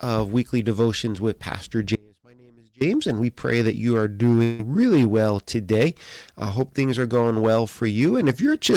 of Weekly Devotions with Pastor James. James, and we pray that you are doing really well today. I hope things are going well for you. And if you're just